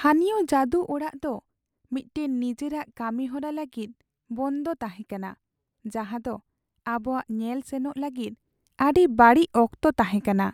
ᱛᱷᱟᱹᱱᱤᱭᱚ ᱡᱟᱹᱫᱩᱚᱲᱟᱜ ᱫᱚ ᱢᱤᱫᱴᱟᱝ ᱱᱤᱡᱮᱨᱟᱜ ᱠᱟᱹᱢᱤᱦᱚᱨᱟ ᱞᱟᱹᱜᱤᱫ ᱵᱚᱱᱫᱚ ᱛᱟᱦᱮᱸ ᱠᱟᱱᱟ, ᱡᱟᱦᱟᱸᱫᱚ ᱟᱵᱚᱣᱟᱜ ᱧᱮᱞ ᱥᱮᱱᱚᱜ ᱞᱟᱹᱜᱤᱫ ᱟᱹᱰᱤ ᱵᱟᱹᱲᱤᱡ ᱚᱠᱛᱚ ᱛᱟᱦᱮᱸ ᱠᱟᱱᱟ